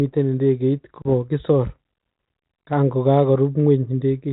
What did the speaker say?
idegeit kogokisor kankoko rub ngweny idegeit.